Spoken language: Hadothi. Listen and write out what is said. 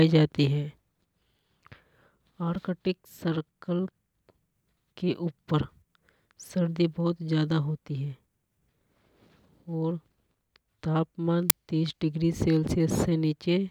जाती हे आर्कटिक सर्कल के ऊपर सर्दी बहुत ज्यादा होती है। और तापमान तीस डिग्री सेल्सियस से नीचे